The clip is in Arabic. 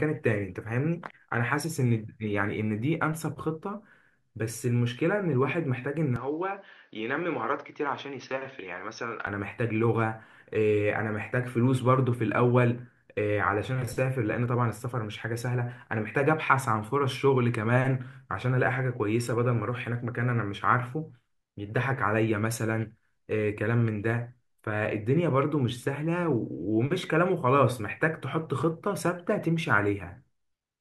التاني أنت فاهمني؟ أنا حاسس إن يعني إن دي أنسب خطة بس المشكلة إن الواحد محتاج إن هو ينمي مهارات كتير عشان يسافر يعني مثلا أنا محتاج لغة إيه، أنا محتاج فلوس برضه في الأول إيه، علشان أسافر لأن طبعا السفر مش حاجة سهلة انا محتاج ابحث عن فرص شغل كمان عشان الاقي حاجه كويسه بدل ما اروح هناك مكان انا مش عارفه يضحك عليا مثلا آه، كلام من ده فالدنيا برضو مش سهله و- ومش كلام وخلاص محتاج تحط خطه ثابته تمشي عليها